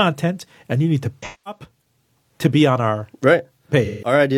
content, and you need to pay up to be on our right page. Our idea